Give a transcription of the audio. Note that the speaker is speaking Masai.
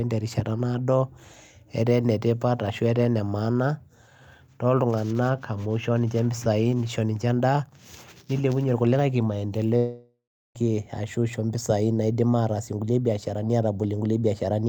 enkataa naado ishooo nijne mpisai endaa nilepunyie maendeleo